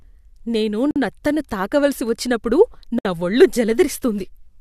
నేను నత్తను తాకవలసి వచ్చినప్పుడు నా ఒళ్ళు జలదరిస్తుంది.